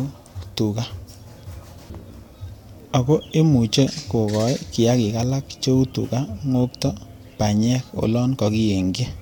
tuga, ago imuche kogooi kiagiik alaak cheuu tuga ngokto banyeek oloon kogienkyi.